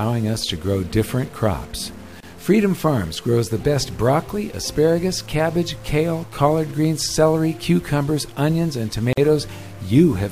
allowing us to grow different crops. Freedom Farms grows the best broccoli, asparagus, cabbage, kale, collard greens, celery, cucumbers, onions, and tomatoes you have